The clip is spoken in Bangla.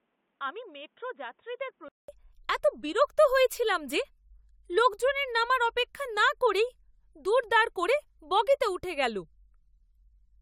আমি মেট্রো যাত্রীদের প্রতি এতো বিরক্ত হয়েছিলাম যে, লোকজনের নামার অপেক্ষা না করেই দুড়দাড় করে বগিতে উঠে গেলো!